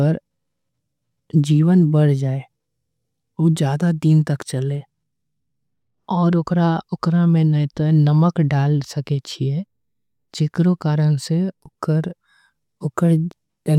जीवन। बढ़ जाय आऊर जादा दिन तक चले और। ओकरा में नए त नामक डाल सके छीये जेकरा। से ओकर